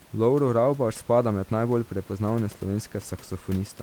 Lovro Ravbar spada med najbolj prepoznavne slovenske saksofoniste.